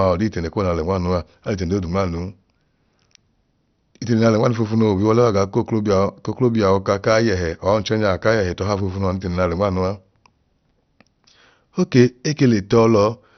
ọdi itene kunu naa lẹ nmaanua? Alitene doodu nmaanun. Itene naa le nmaanu foofunua obi w'ọlẹ wa gaa k'oklobia ọka kai yẹhẹ or ọnchọnyaa kai yẹhẹ t'ọha foofunu a itene naa lẹ nmaanua. Okay eke le tọọ lọọ